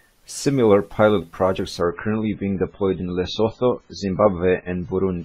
Similar pilot projects are currently being deployed in Lesotho, Zimbabwe and Burundi.